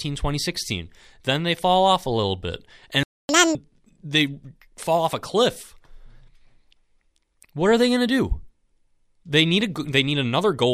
2016. Then they fall off a little bit. And then they fall off a cliff. What are they going to do? They need a they need another